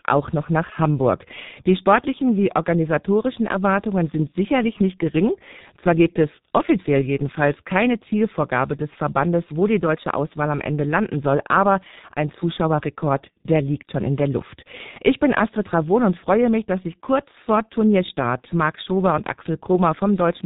auch noch nach Hamburg. Die sportlichen wie organisatorischen Erwartungen sind sicherlich nicht gering. Zwar gibt es offiziell jedenfalls keine Zielvorgabe des Verbandes, wo die deutsche Auswahl am Ende landen soll, aber ein Zuschauerrekord, der liegt schon in der Luft. Ich bin Astrid Ravon und freue mich, dass ich kurz vor Turnier Start. Marc Schober und Axel Kromer vom Deutschen